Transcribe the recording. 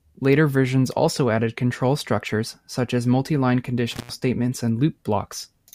Later versions also added control structures, such as multiline conditional statements and loop blocks.